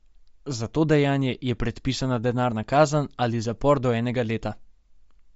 Za to dejanje je predpisana denarna kazen ali zapor do enega leta.